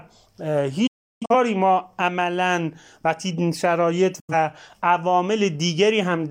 هیچ کاری ما عملا وقتی شرایط و عوامل دیگری هم